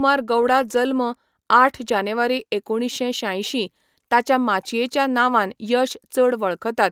कुमार गौडा जल्म, आठ जानेवारी एकुणीश्शें शांयशीं, ताच्या माचयेच्या नांवान यश चड वळखतात,